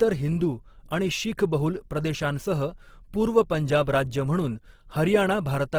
इतर हिंदू आणि शीखबहुल प्रदेशांसह पूर्व पंजाब राज्य म्हणून हरियाणा भारताचा